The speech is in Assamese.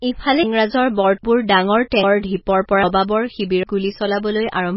ইফালে ইংৰাজৰ বৰতোপবোৰে ডাঙৰ টেংকৰ ঢিপৰ পৰা নবাবৰ শিবিৰত গুলী চলাবলৈ